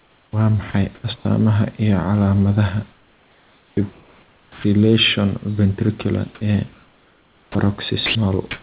Waa maxay astamaha iyo calaamadaha fibrillation ventricular ee Paroxysmal?